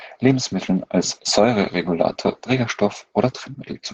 Lebensmitteln als Säureregulator, Trägerstoff oder Trennmittel